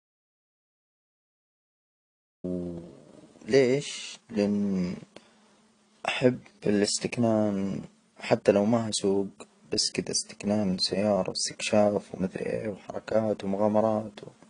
بصراحة و ليش؟ لأن، أحب الاستكنان، حتى لو ما أسوج، بس كده استكنان سيارة واستكشاف وما أدري إيه؟ وحركات ومغامرات و